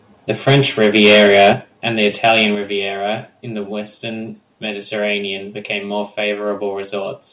The French Riviera and Italian Riviera in the western Mediterranean became more favorable resorts.